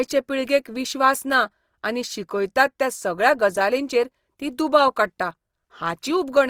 आयचे पिळगेक विश्वास ना आनी शिकयतात त्या सगळ्या गजालींचेर ती दुबाव काडटा हाची उबगण